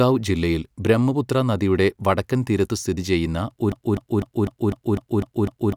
ജില്ലയിൽ ബ്രഹ്മപുത്ര നദിയുടെ വടക്കൻ തീരത്ത് സ്ഥിതിചെയ്യുന്ന ഒരു